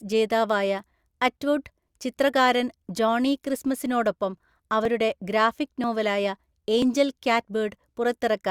ജേതാവായ അറ്റ്‌വുഡ്, ചിത്രകാരൻ ജോണി ക്രിസ്‌മസിനോടൊപ്പം അവരുടെ ഗ്രാഫിക് നോവലായ ഏഞ്ചൽ ക്യാറ്റ്‌ബേർഡ് പുറത്തിറക്കാൻ